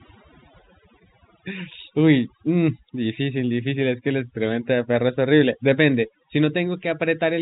Uy, mm, difícil, difícil. Es que el excremento de perro es horrible. Depende. Si no tengo que apretar el